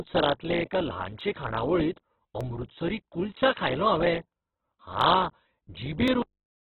अमृतसरांतले एका ल्हानशे खाणावळींत अमृतसरी कुल्चा खायलो हावें. हा, जिबेर सामको.